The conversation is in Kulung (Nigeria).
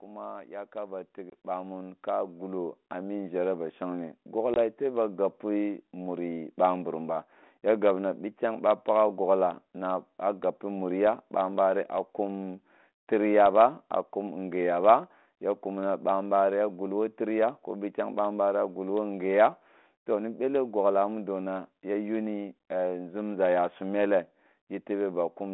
kuma yaka ba tig bamun ka gulo a mi nʒhere ba shongme gogla yete ba gapi mari ba mburum ba ya gabna bikyang ba pakha gogla na a gupu muriga ban bari a kum tiri ya ba a kum ngeya ba ya kumba bambari ya gul wo tiriya ko bikiyang banbari ya gul wo ngeya to ni bele gogla mudo na ya yunie nʒunʒa yasum mele yete ba kum